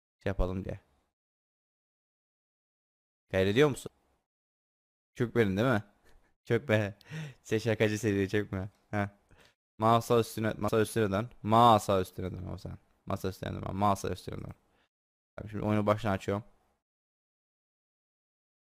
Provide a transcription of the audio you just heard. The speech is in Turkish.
Şey yapalım diye. Kaydediyor musun? Çökmedin değil mi? Çökme. Sen şey, şakacı seviye çökme. Ha. Masa üstüne, masa üstüne dön. Masa üstüne dön o sen. Masa üstüne dön. Masa üstüne dön. şimdi oyunu baştan açıyorum.